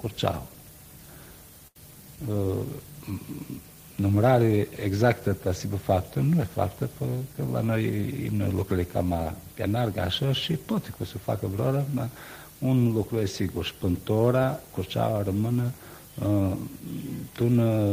curceau. Eh, numărare exactă ta si faptă nu e faptă, pentru că la noi imnul lucrurile cam pe narga așa și poate că se facă vreo oră, dar un lucru e sigur, Spântora, Curceaua rămână uh, un,